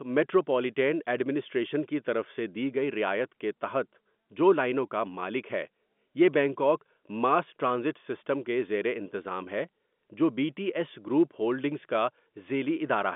metropolitan administration کی طرف سے دی گئی رعایت کے تحت جو لائنوں کا مالک ہےِ یہ بینکاک ماس ٹرانزٹ سسٹم کے زیر انتظام ہے، جو B T S group holdings کا ذیلی ادارہ